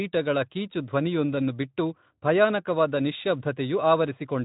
ಕೀಟಗಳ ಕೀಚು ಧ್ವನಿಯೊಂದನ್ನು ಬಿಟ್ಟು ಭಯಾನಕವಾದ ನಿಶ್ಶಬ್ದತೆಯು ಆವರಿಸಿಕೊಂಡಿತು